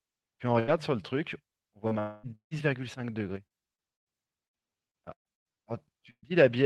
Puis on regarde sur le truc, on voit 10,5 degrés. Ah, alors, tu te dis la bière,